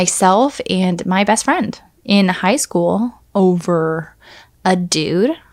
myself and my best friend in high school over a dude